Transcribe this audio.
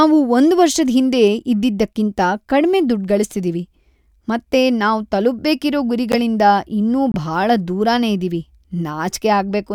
ನಾವು ಒಂದ್ ವರ್ಷದ್ ಹಿಂದೆ ಇದ್ದಿದ್ದಕ್ಕಿಂತ ಕಡ್ಮೆ ದುಡ್ಡ್‌ ಗಳಿಸ್ತಿದೀವಿ, ಮತ್ತೆ ನಾವ್‌ ತಲುಪ್ಬೇಕಿರೋ ಗುರಿಗಳಿಂದ ಇನ್ನೂ ಭಾಳ ದೂರನೇ ಇದೀವಿ. ನಾಚ್ಕೆ ಆಗ್ಬೇಕು